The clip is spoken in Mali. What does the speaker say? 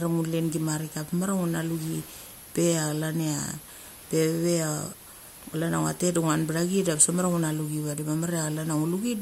drem ngu delingi marik abes mamer cha ngu na lu chi. Pek cha chlan cha chlan cha ngia tet da ngia bachi da bes mamer cha ngu na luchi. Vadi mamer cha chlan cha